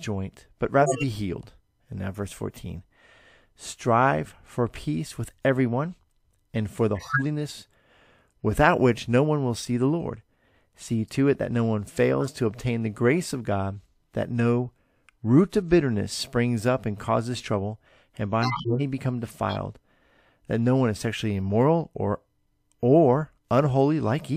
joint, but rather be healed. And now, verse 14. Strive for peace with everyone and for the holiness without which no one will see the Lord. See to it that no one fails to obtain the grace of God, that no root of bitterness springs up and causes trouble, and by it many become defiled, that no one is sexually immoral or or unholy like